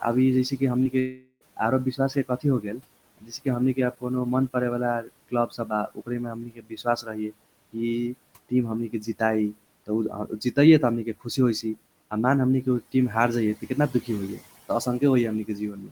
आब इ जैसे की हमनिके आरों विश्वासके कथी होगेल जैसेकी हमनिके आब कौनो मन परेवाला क्लब सब बा आ ओकराके हमनिमे विश्वास रहैये की टीम हमनिके जिताई। त ऊ जितैये त हमनिके खुसी होइसि। आब मान हमनिके ऊ टीम हारजाई त केतना दुखी होईये त असंके होइये हमनिके जीवनमे।